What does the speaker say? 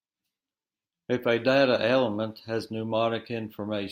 If a data element has mnemonic information